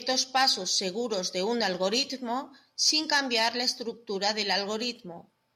pasos seguros de un algoritmo sin cambiar la estructura del algoritmo.